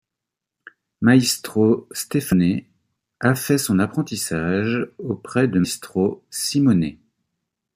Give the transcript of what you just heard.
Maestro Stefanone a fait son apprentissage auprès de Maestro Simone.